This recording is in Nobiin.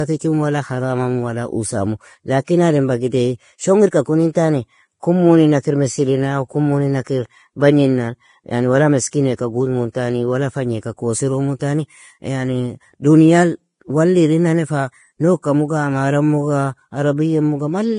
tichiumo wala haramaimu wala uosaimu lakin adem bagide shongirka kunin tani kummoninakir mesilina aw kummoninakir bagninn wala meskin eka gugmun tani, wala fagni eka kusiro mun tani, yani, duniyal wall irin nane fa nog ka muga, amra muga, arabia muga, mallika